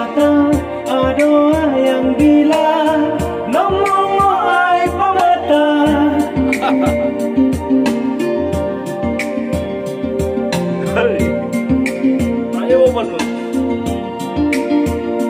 one.